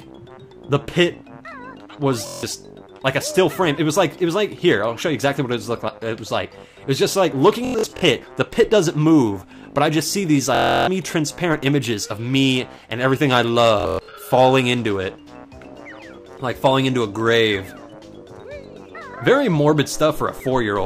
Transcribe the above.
the pit was just like a still frame. It was like it was like here. I'll show you exactly what it was like. It was like it was just like looking at this pit. The pit doesn't move, but I just see these like semi-transparent images of me and everything I love falling into it, like falling into a grave. Very morbid stuff for a four-year-old,